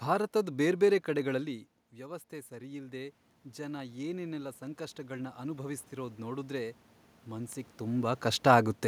ಭಾರತದ್ ಬೇರ್ಬೇರೆ ಕಡೆಗಳಲ್ಲಿ ವ್ಯವಸ್ಥೆ ಸರಿಯಿಲ್ದೆ ಜನ ಏನೇನೆಲ್ಲ ಸಂಕಷ್ಟಗಳ್ನ ಅನುಭವಿಸ್ತಿರೋದ್ ನೋಡುದ್ರೆ ಮನ್ಸಿಗ್ ತುಂಬಾ ಕಷ್ಟ ಆಗುತ್ತೆ.